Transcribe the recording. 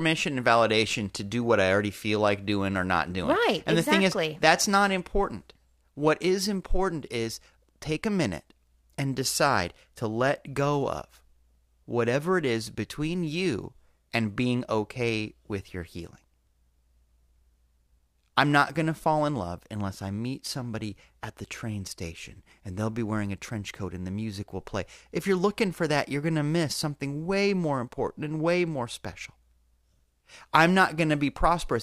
permission and validation to do what I already feel like doing or not doing. Right. And exactly. the thing is, that's not important. What is important is take a minute and decide to let go of whatever it is between you and being okay with your healing. I'm not going to fall in love unless I meet somebody at the train station and they'll be wearing a trench coat and the music will play. If you're looking for that, you're going to miss something way more important and way more special. I'm not going to be prosperous